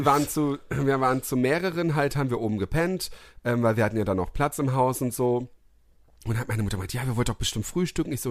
waren zu, wir waren zu mehreren halt, haben wir oben gepennt, ähm, weil wir hatten ja dann noch Platz im Haus und so. Und hat meine Mutter gemeint, ja, wir wollten doch bestimmt frühstücken. Ich so,